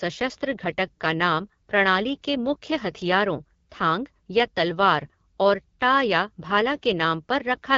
सशस्त्र घटक का नाम प्रणाली के मुख्य हथियारों, थांग या तलवार और टा या भाला के नाम पर रखा